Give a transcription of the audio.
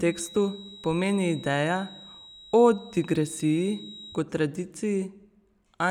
kontekstu pomeni ideja o digresiji kot tradiciji